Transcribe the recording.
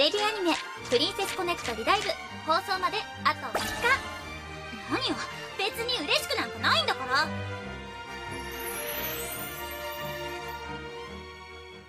レビアニメ「プリンセスコネクトリライブ」放送まであと2日何よ別に嬉しくなんかな